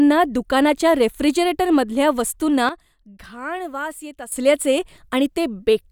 दुकानाच्या रेफ्रिजरेटरमधल्या वस्तूंना घाण वास येत असल्याचे आणि ते